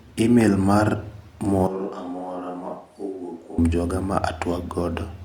Imel mara moro amora ma owuok kuom joga ma atuak godo?